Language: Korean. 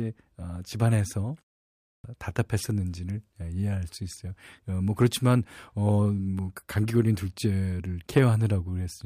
어, 집안에서 답답했었는지를 예, 이해할 수 있어요. 어, 뭐 그렇지만 어, 뭐 그 감기 걸린 둘째를 케어하느라고 그랬으니까